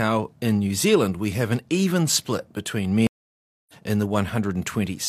how in New Zealand we have an even split between men in the 120